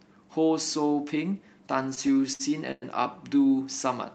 Ho Sou Ping Tan Siew Sin and Abdul Samad